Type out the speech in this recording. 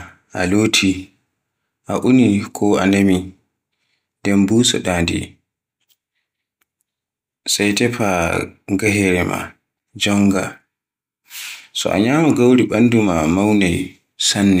a looti a uni ko a naami, nden sai sai busoda ndi, tefa gahere m jonga. So a nyama gauri banduma maunai sanne.